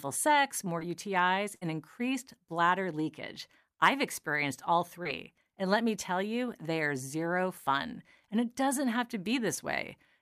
sex, more UTIs, and increased bladder leakage. I've experienced all three. And let me tell you, they are zero fun. And it doesn't have to be this way.